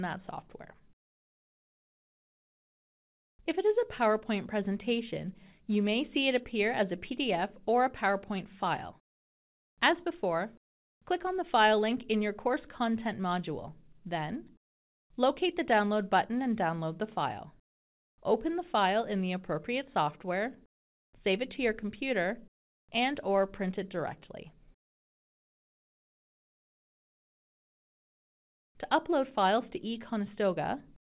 that software. If it is a PowerPoint presentation, you may see it appear as a PDF or a PowerPoint file. As before, click on the file link in your course content module. Then, locate the download button and download the file. Open the file in the appropriate software, save it to your computer, and or print it directly. To upload files to eConestoga,